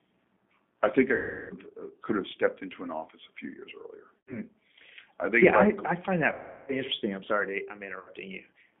I think I have uh, could have stepped into an office a few years earlier. Mm. I think See, I, I find that interesting. I'm sorry, I'm interrupting you.